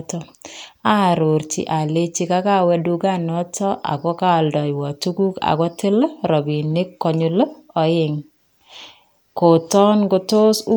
arorchi alenchi kokowe tukanoton akoo kaaldaiwai tukuk akotil rabinik konyil oeng, kotoon ko toos